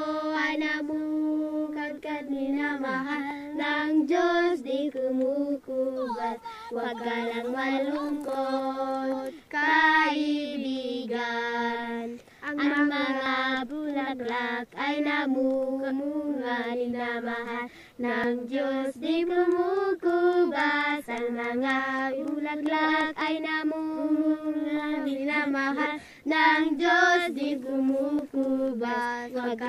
ay namukat kanina mahal Nang Diyos di kumukubas Huwag ka lang malungkot, kaibigan. Ang mga bulaklak ay namumunga minamahal ng Diyos. Di pumukubas ang mga bulaklak ay namumunga minamahal ng Diyos. Di kumukubas, huwag